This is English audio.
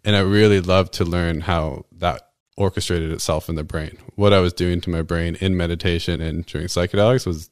And I really loved to learn how that orchestrated itself in the brain. What I was doing to my brain in meditation and during psychedelics was